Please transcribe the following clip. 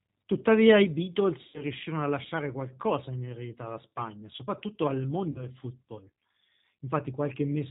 Tuttavia i Beatles riuscirono a lasciare qualcosa in eredità alla Spagna, soprattutto al mondo del football. Infatti qualche mese